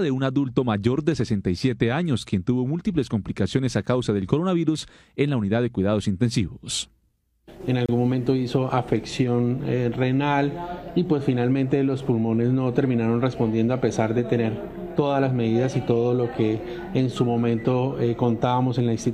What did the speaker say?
de un adulto mayor de 67 años quien tuvo múltiples complicaciones a causa del coronavirus en la unidad de cuidados intensivos en algún momento hizo afección eh, renal y pues finalmente los pulmones no terminaron respondiendo a pesar de tener todas las medidas y todo lo que en su momento eh, contábamos en la